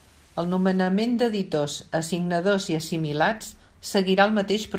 El nomenament d'editors, assignadors i assimilats seguirà el mateix